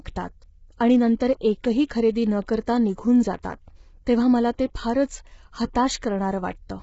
मागतात आणि नंतर एकही खरेदी न करता निघून जातात तेव्हा मला ते फारच हताश करणारं वाटतं.